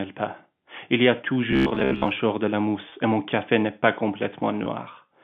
mêle pas. Il y a toujours la blancheur de la mousse et mon café n'est pas complètement noir.